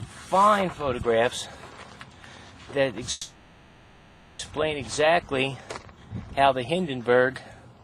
fine photographs that explain exactly how the Hindenburg